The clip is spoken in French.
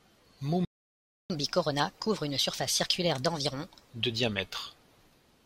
Moombi Corona couvre une surface circulaire d'environ de diamètre.